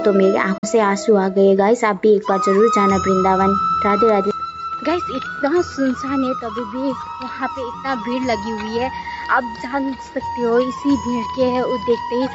तो मेरी आंखों से आंसू आ गए गाइस आप भी एक बार ज़रूर जाना वृंदावन राधे राधे गैस इतना सुनसान है तभी भी यहाँ पे इतना भीड़ लगी हुई है आप जान सकते हो इसी भीड़ के है वो देखते ही